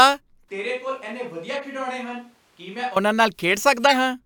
ਤੇਰੇ ਕੋਲ ਇੰਨੇ ਵਧੀਆ ਖਿਡੌਣੇ ਹਨ। ਕੀ ਮੈਂ ਉਨ੍ਹਾਂ ਨਾਲ ਖੇਡ ਸਕਦਾ ਹਾਂ?